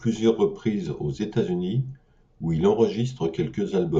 plusieurs reprises aux États-Unis où il enregistre quelques albums.